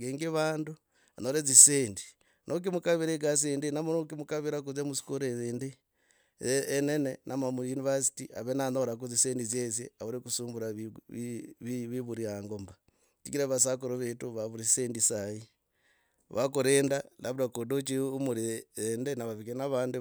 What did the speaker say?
aginge vandu anyore dzisendi. Noki mkavira egasi yindi noki mkavira kudzia kuskuru hindi inene ama mi university ave nanyoraku dzisendi dzyo dzye avvire kusumbura vivo vivoli hango. Chagira vasakuru vetu vavura dzisendi sahi. Vakurinda labda vandi